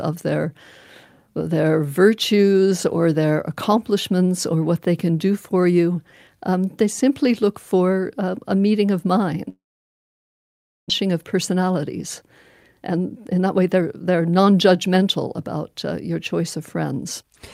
of their their virtues or their accomplishments or what they can do for you. Um, they simply look for uh, a meeting of minds, meshing of personalities and in that way they're they're non-judgmental about uh, your choice of friends